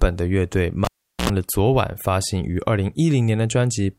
本的乐队 Muddy 的昨晚发行于二零一零年的专辑